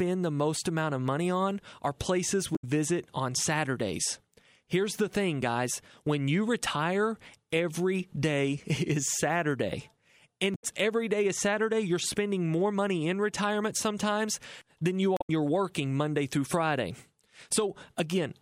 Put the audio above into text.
the most amount of money on are places visit on Saturdays Here's the thing, guys when you retire, every day is Saturday. And since every day is Saturday, you're spending more money in retirement sometimes than you you're working Monday through Friday. So, again,